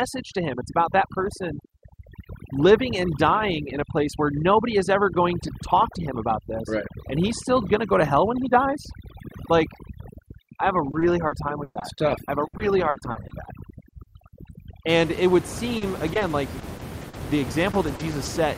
message to him. It's about that person living and dying in a place where nobody is ever going to talk to him about this. Right. And he's still going to go to hell when he dies? Like, I have a really hard time with that. It's tough. I have a really hard time with that. And it would seem, again, like the example that Jesus set